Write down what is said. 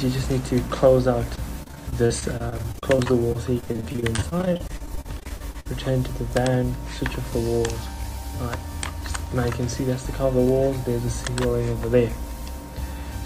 you just need to close out this um, close the wall so you can view inside return to the van switch off the walls right now you can see that's the cover wall there's a ceiling over there